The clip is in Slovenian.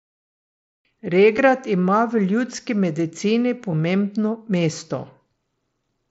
Regrat ima v ljudski medicini pomembno mesto.